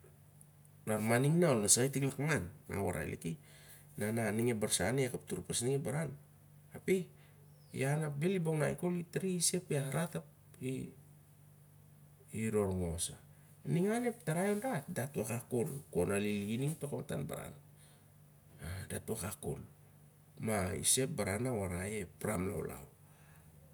Lar maning na onep sait ting lakman na warai liki na ning ep barsen na i kaptur pas ning ep baran. i an ap bel i bongnai kol ian ap el is sa epo yahrat ap i rorngo sa. Dat warkak kan ulili ining to mamarsun baran, ma i sa ep baran na a awarai lik ep ram laulau.